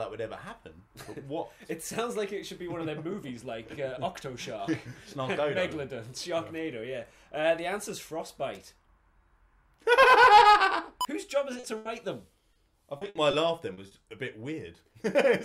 that would ever happen. But what? it sounds like it should be one of their movies, like uh, Octoshark, Snarknado, Megalodon, Sharknado. Yeah. Uh, the answer's frostbite. Whose job is it to write them? I think my laugh then was a bit weird. yeah, it